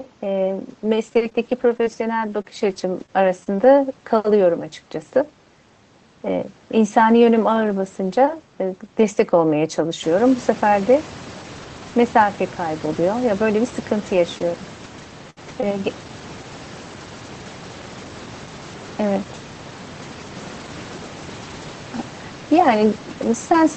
e, meslekteki profesyonel bakış açım arasında kalıyorum açıkçası. E, insani yönüm ağır basınca e, destek olmaya çalışıyorum. Bu sefer de mesafe kayboluyor. Ya böyle bir sıkıntı yaşıyorum. E, ge- evet. Yani sen